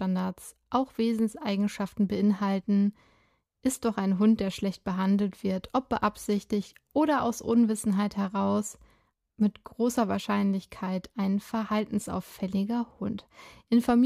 Rassestandards auch Wesenseigenschaften beinhalten, ist doch ein Hund, der schlecht behandelt wird, ob beabsichtigt oder aus Unwissenheit heraus, mit großer Wahrscheinlichkeit ein verhaltensauffälliger Hund. Informiert